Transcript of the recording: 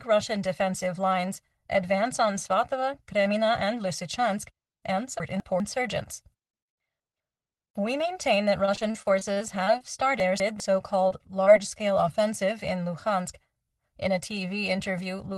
Russian defensive lines, advance on Svatova, Kremina, and Lysychansk, and support insurgents. We maintain that Russian forces have started their so called large scale offensive in Luhansk. In a TV interview,